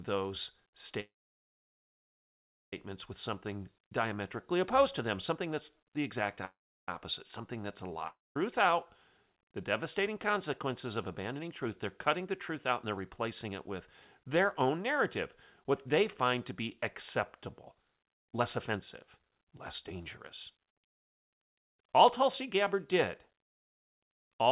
those statements with something diametrically opposed to them, something that's the exact opposite, something that's a lie. truth out the devastating consequences of abandoning truth, they're cutting the truth out and they're replacing it with their own narrative, what they find to be acceptable, less offensive, less dangerous. All Tulsi Gabbard did, all